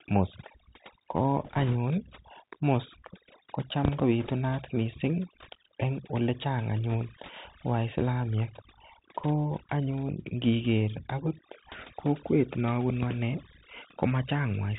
mosque koo anyun mosque kocham kobitunat missing en olechang waislamiek koo anyun ngiker akot kokwet nabunu anee komachang